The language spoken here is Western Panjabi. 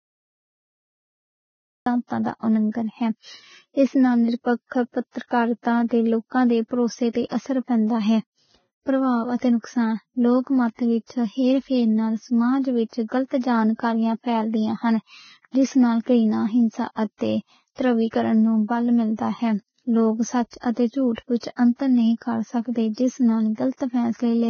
سدھانتاں دا اُللنگھن ہے۔ اک پترکار تے لوکاں دے بھروسے دا اثر پہن دا ہے۔ فیک کرن نال سماج وچ غلط جانکاریاں پھیل دیاں ہے۔ جس نال کہیں نہ کہیں وترکرن نوں بل ملدا ہے۔ لوک سچ اتے جھوٹ وچ انتر نہیں کر سکتے۔ جس نال غلط فیصلے